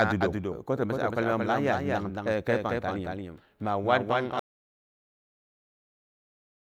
a duduk, ko ti mise a kwalmiya wu milak yad ndaangkai pang a taal nyim. Ma waat pang a sosai